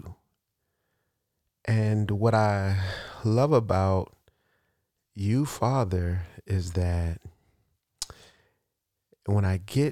And what I love about you, Father, is that when I get